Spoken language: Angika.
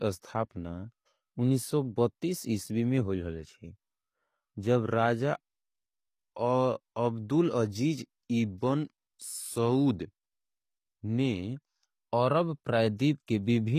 स्थापना उन्नीस सौ दस ईस्वी में। होयल हले छेजब राजा अब्दुल अजीज एवम सऊद। ने अरब प्रायद्वीप के विभिन्न